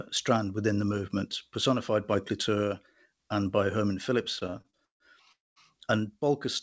strand within the movement, personified by Cliteur and by Herman Philipse, and Bolkestein